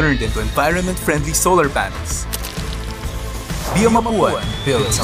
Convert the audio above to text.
turned into environment-friendly solar panels. Biomapuan, Mapuan build